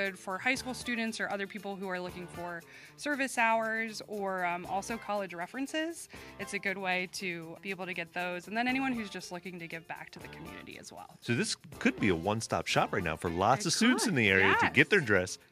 good for high school students or other people who are looking for service hours or um, also college references. It's a good way to be able to get those. And then anyone who's just looking to give back to the community as well. So this could be a one stop shop right now for lots it of could. students in the area yes. to get their dress